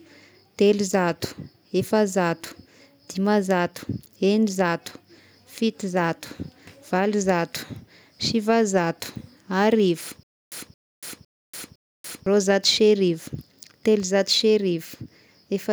telozato, efazato, dimanzato, egninzato, fitonzato, valozato, sivazato, arivo, ronzato sy arivo, telozato sy arivo,